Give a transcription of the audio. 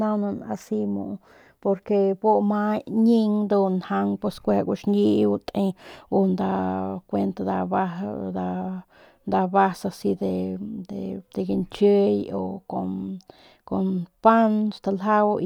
tanaunan asi mu u porque bu ma ñing ndu njaun pus kueje guaxñiu ndu te' nda vas dnja de ganchiy u kun kun pan, y